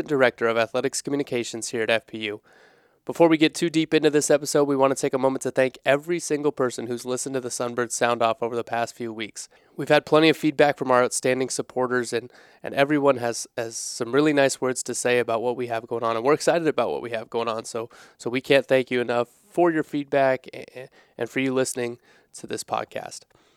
Director of Athletics Communications here at FPU. Before we get too deep into this episode, we want to take a moment to thank every single person who's listened to the Sunbird Sound Off over the past few weeks. We've had plenty of feedback from our outstanding supporters, and, and everyone has, has some really nice words to say about what we have going on, and we're excited about what we have going on. So, so we can't thank you enough for your feedback and, and for you listening to this podcast.